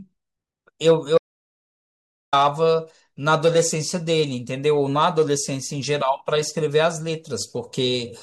eu, eu baseava na adolescência dele, entendeu? Ou na adolescência em geral para escrever as letras, porque